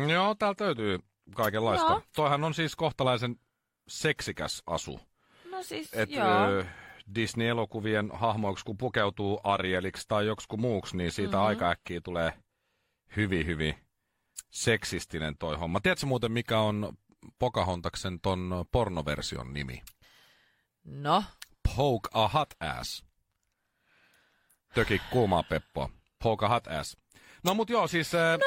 Mm. Joo, täältä löytyy kaikenlaista. Joo. Toihan on siis kohtalaisen seksikäs asu. No siis, Et, joo. Ö, Disney-elokuvien hahmoiksi, kun pukeutuu Arieliksi tai joksiku muuksi, niin siitä mm-hmm. aika äkkiä tulee hyvin, hyvin seksistinen toi homma. Tiedätkö muuten, mikä on Pocahontaksen ton pornoversion nimi? No? Poke a hot ass. Töki kuumaa Peppo. Poke a hot ass. No mut joo, siis no,